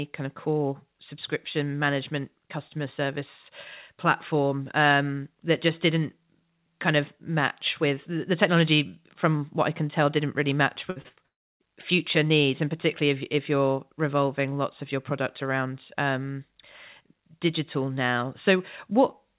kind of core subscription management customer service platform um, that just didn't kind of match with the, technology. From what I can tell, didn't really match with future needs, and particularly if, if you're revolving lots of your product around um, digital now. So, what